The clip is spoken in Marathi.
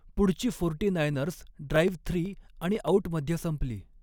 पुढची फोर्टी नायनर्स ड्राइव्ह थ्री आणि आउटमध्ये संपली.